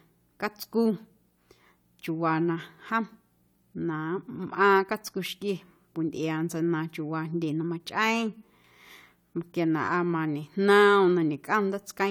catscu yuu na jom mꞌaaⁿ catscuxquie cwintꞌiaa ntseinaaⁿ chiuuwaa jndye na machꞌeⁿ quia na aa mañejnoomꞌm aa na mañecꞌom ndaatsqueeⁿ